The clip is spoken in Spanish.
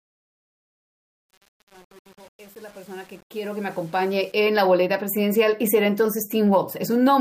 anoche lo tenía claro, esta mañana se levantó y dijo, esta es la persona que quiero que me acompañe en la boleta presidencial y será entonces Tim Walz. Es un